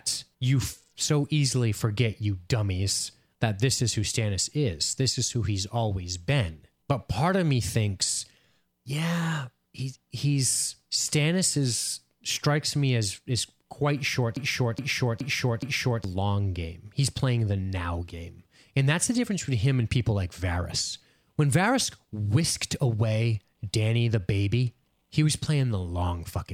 that you f- so easily forget you dummies that this is who Stannis is. This is who he's always been. But part of me thinks, yeah, he he's Stannis is strikes me as is quite short-sighted. long game. He's playing the now game. And that's the difference between him and people like Varys. When Varys whisked away Dany the baby, he was playing the long fucking